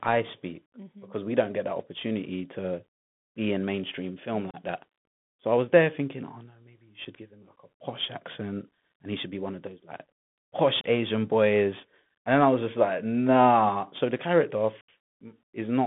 I speak mm-hmm. because we don't get that opportunity to be in mainstream film like that. So I was there thinking, oh no, maybe you should give him like a posh accent and he should be one of those like posh Asian boys. And then I was just like, nah. So the character f- mm, is not